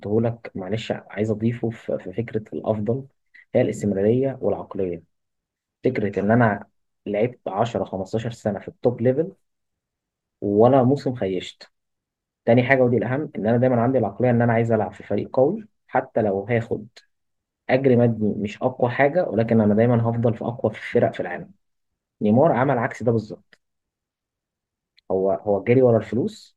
قلته لك معلش عايز اضيفه في في فكره الافضل هي الاستمراريه والعقليه فكره ان انا لعبت 10 15 سنه في التوب ليفل ولا موسم خيشت تاني حاجه ودي الاهم ان انا دايما عندي العقليه ان انا عايز العب في فريق قوي حتى لو هاخد اجر مادي مش اقوى حاجه ولكن انا دايما هفضل في اقوى فرق في العالم نيمار عمل عكس ده بالظبط هو هو جري ورا الفلوس